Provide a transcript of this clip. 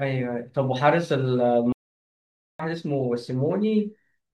ايوه أيوة. طب وحارس المرمى واحد اسمه سيموني